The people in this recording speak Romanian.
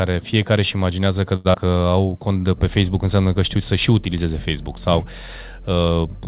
care fiecare își imaginează că dacă au cont de pe Facebook înseamnă că știu să și utilizeze Facebook sau uh,